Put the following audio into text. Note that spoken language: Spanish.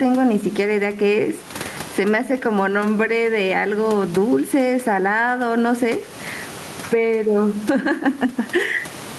tengo ni siquiera idea qué es. Se me hace como nombre de algo dulce, salado, no sé, pero...